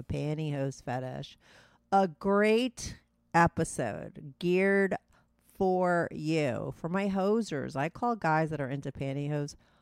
pantyhose fetish a great episode geared for you. For my hosers, I call guys that are into pantyhose